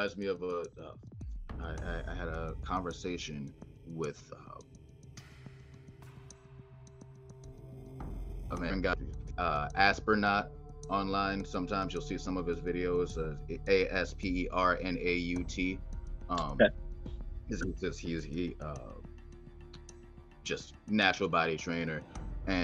me of a. Uh, I, I had a conversation with uh, a man got uh, Aspernaut online. Sometimes you'll see some of his videos. Uh, a S P E R N A U T. Um, okay. He's just he's he uh, just natural body trainer, and